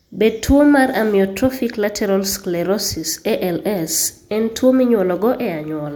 Be tuwo mar amyotrophic lateral sclerosis (ALS) en tuwo minyuolo go e anyuola?